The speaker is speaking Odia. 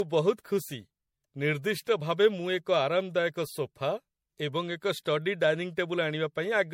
ବହୁତ ଖୁସି! ନିର୍ଦ୍ଦିଷ୍ଟ ଭାବେ ମୁଁ ଏକ ଆରାମଦାୟକ ସୋଫା ଏବଂ ଏକ ଷ୍ଟଡି ଡାଇନିଂ ଟେବୁଲ ଆଣିବା ପାଇଁ